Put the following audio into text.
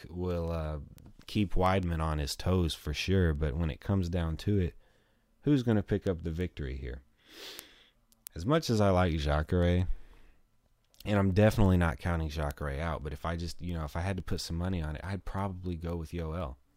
will uh, keep Weidman on his toes for sure. But when it comes down to it, who's going to pick up the victory here? As much as I like Jacare, and I'm definitely not counting Jacare out, but if I just, you know, if I had to put some money on it, I'd probably go with Yoel.